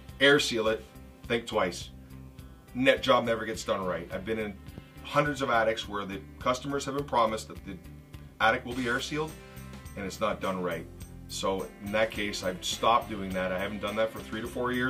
air seal it, think twice. Net job never gets done right. I've been in hundreds of attics where the customers have been promised that the attic will be air sealed and it's not done right. So in that case, I've stopped doing that. I haven't done that for three to four years